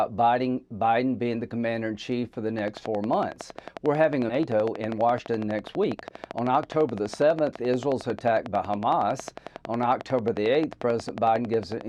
Biden, Biden being the commander in chief for the next four months. We're having a NATO in Washington next week. On October the 7th, Israel's attacked by Hamas. On October the 8th, President Biden gives an